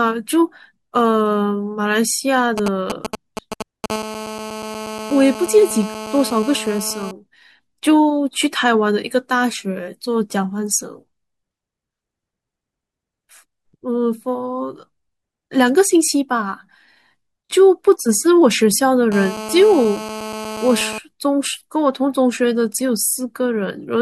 啊，就呃马来西亚的多少个学生就去台湾的一个大学做交换生，嗯，for 两个星期吧，就不只是我学校的人，只有我是中学跟我同中学的只有四个人，然后